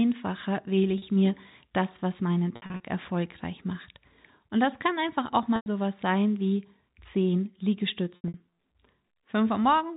einfacher wähle ich mir das, was meinen Tag erfolgreich macht. Und das kann einfach auch mal sowas sein wie zehn Liegestützen Fünf am Morgen,